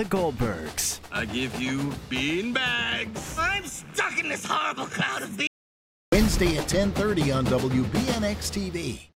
The Goldbergs. I give you bean bags. I'm stuck in this horrible cloud of Wednesday at 10.30 on WBNX-TV.